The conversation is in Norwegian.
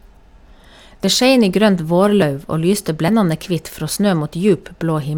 Det skein i grønt vårlauv og lyste blendande kvitt frå snø mot djup, blå